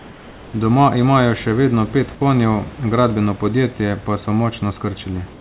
Doma imajo še vedno pet konjev, gradbeno podjetje pa so močno skrčili.